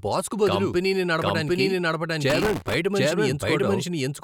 బాస్కు బదులు కంపెనీని నడపడానికి చైర్మన్ బయటి మనిషిని ఎంచుకోవడం